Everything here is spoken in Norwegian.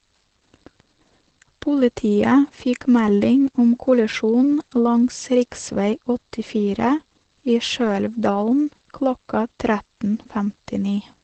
Politiet fikk melding om kollisjonen langs riksvei 84 i Skøelvdalen klokka 13.59.